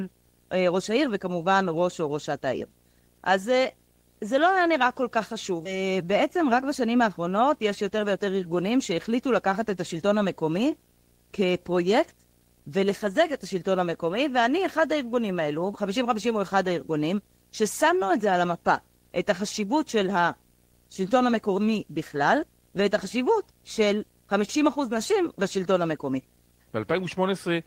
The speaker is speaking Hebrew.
אה, ראש העיר, וכמובן ראש או ראשת העיר. אז אה, זה לא היה נראה כל כך חשוב. ובעצם רק בשנים האחרונות יש יותר ויותר ארגונים שהחליטו לקחת את השלטון המקומי כפרויקט ולחזק את השלטון המקומי, ואני אחד הארגונים האלו, 50-50 הוא אחד הארגונים, ששמנו את זה על המפה, את החשיבות של ה... השלטון המקומי בכלל, ואת החשיבות של 50% נשים בשלטון המקומי. ב-2018